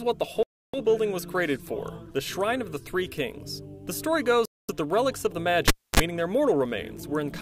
what the whole building was created for, the Shrine of the Three Kings. The story goes that the relics of the Magi, meaning their mortal remains, were in